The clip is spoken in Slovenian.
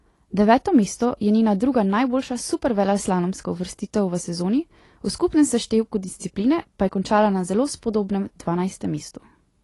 Deveto mesto je njena druga najboljša superveleslalomska uvrstitev v sezoni, v skupnem seštevku discipline pa je končala na zelo spodobnem dvanajstem mestu.